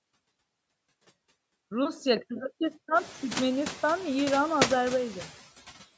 Rusya, Kazakistan, Türkmenistan, İran, Azerbaycan.